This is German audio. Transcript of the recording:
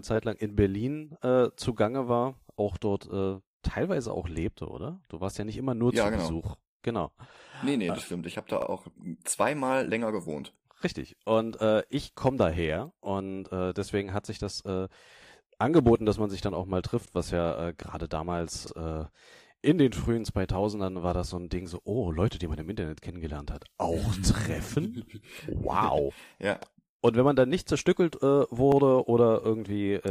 Zeit lang in Berlin äh, zugange war, auch dort äh, teilweise auch lebte, oder? Du warst ja nicht immer nur ja, zu genau. Besuch. Genau. Nee, nee, das äh, stimmt. Ich habe da auch zweimal länger gewohnt. Richtig. Und äh, ich komme daher und äh, deswegen hat sich das äh, angeboten, dass man sich dann auch mal trifft, was ja äh, gerade damals äh, in den frühen 2000ern war das so ein Ding so, oh, Leute, die man im Internet kennengelernt hat, auch treffen? wow. ja. Und wenn man dann nicht zerstückelt äh, wurde oder irgendwie äh,